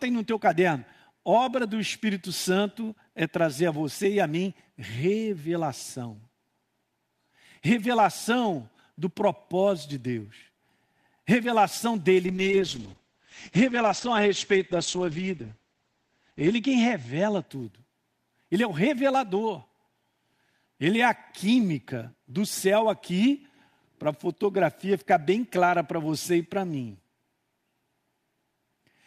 aí no teu caderno. Obra do Espírito Santo é trazer a você e a mim revelação revelação do propósito de Deus, revelação dele mesmo, revelação a respeito da sua vida. Ele quem revela tudo. Ele é o revelador. Ele é a química do céu aqui, para a fotografia ficar bem clara para você e para mim.